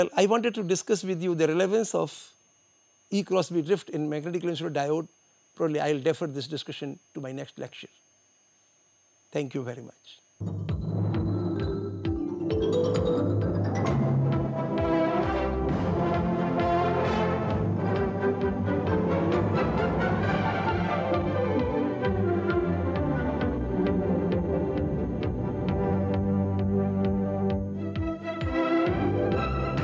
Well, I wanted to discuss with you the relevance of E cross B drift in magnetically insulated diode. Probably I will defer this discussion to my next lecture. Thank you very much.